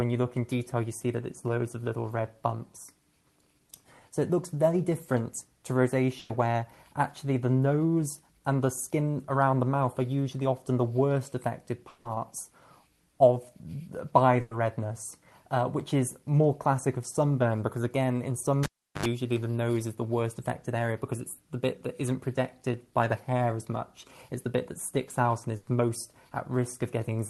when you look in detail, you see that it's loads of little red bumps. So it looks very different to rosacea where actually the nose and the skin around the mouth are usually often the worst affected parts of by the redness, uh, which is more classic of sunburn because again in sunburn usually the nose is the worst affected area because it's the bit that isn't protected by the hair as much. It's the bit that sticks out and is most at risk of getting